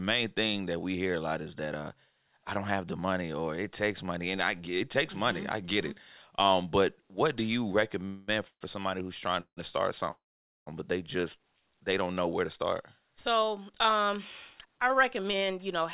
main thing that we hear a lot is that uh, I don't have the money or it takes money, and I get it takes money. Mm-hmm. I get it. Mm-hmm. Um, but what do you recommend for somebody who's trying to start something but they just they don't know where to start? So um, I recommend you know